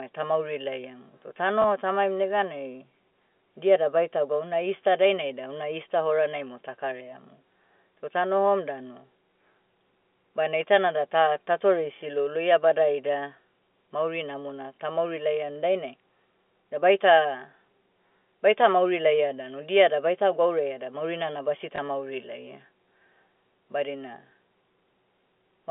ma tamauri laiamu. Toh tanoho tamaim neganai, dia da baita gwa una easter dainai da una easter horanai mo ta karaiamu. Toh tanohom danu, bana itanada ta- ta toreisi lou lodiabada ida, mauri namona tamauri laiam dainai, da baita- baita mauri laia danu. Dia da baita gwauraia da maurina na basita mauri laia. Badina,